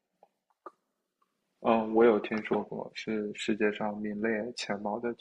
嗯，我有听说过，是世界上名列前茅的